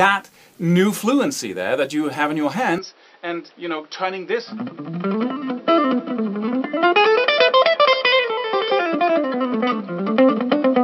that new fluency there that you have in your hands and you know turning this